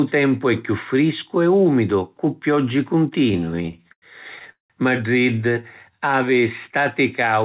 tempu è chiù friscu e umidu cu pioggi cuntinui. Madrid havi stati